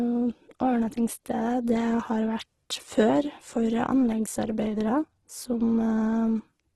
Overnattingsstedet, det har vært, før, for anleggsarbeidere som